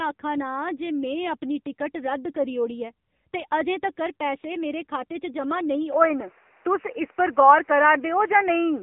आखा ना आं जे में अपनी टिकट रद्द करी ओड़ी ऐ ते अजें तक्कर पैसे मेरे खाते च जमा नेईं होए न। तुस इस पर गौर करा 'रदे ओ जां नेईं?